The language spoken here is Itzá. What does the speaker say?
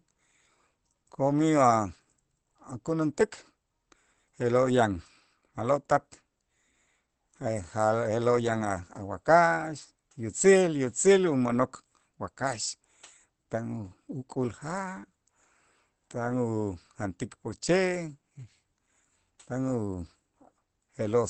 jo'mij a- akänäntik je'lo' yan a'lo' tat je'lo' yan a' wakax yutzil yutzil umo'nok wakax, tan u- uk'ul ja', tan ujantik pokche', tan u je'lo'